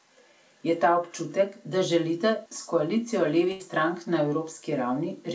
Je ta občutek, da želite s koalicijo levih strank na evropski ravni,